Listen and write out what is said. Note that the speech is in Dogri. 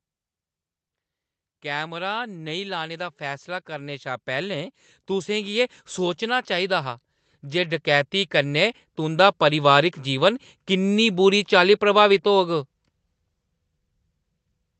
कैमरा नेईं लाने दा फैसला करने शा पैह्‌लें तुसें एह् सोचना चाहिदा हा जे डकैती कन्नै तुंʼदा पारिवारिक जीवन किन्नी बुरी चाल्ली प्रभावत होग।